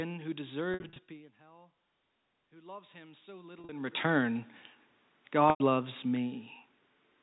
who deserved to be in hell who loves him so little in return, God loves me.